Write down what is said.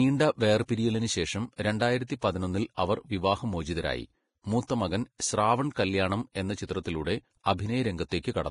നീണ്ട വേർപിരിയലിന് ശേഷം രണ്ടായിരത്തി പതിനൊന്നിൽ അവർ വിവാഹമോചിതരായി. മൂത്തമകൻ ശ്രാവൺ കല്യാണം എന്ന ചിത്രത്തിലൂടെ അഭിനയരംഗത്തേക്ക് കടന്നു.